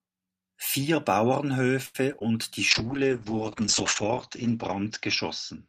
Vier Bauernhöfe und die Schule wurden sofort in Brand geschossen.